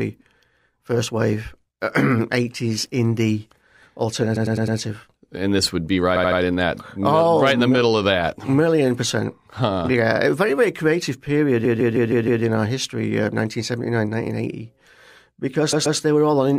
Three, First Wave, eighties indie alternative. And this would be right in that, oh, right in the middle of that. Million percent. Huh. Yeah, a very, very creative period in our history, uh, 1979, 1980 because they were all on